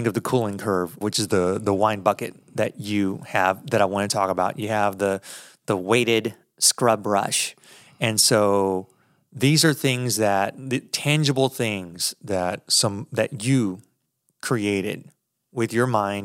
of the Coolin' Curve, which is the the wine bucket that you have that I want to talk about. You have the the weighted scrub brush, and so these are things that the tangible things that some that you created with your mind